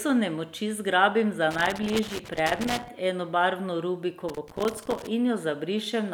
nemoči zgrabim za najbližji predmet, enobarvno rubikovo kocko, in jo zabrišem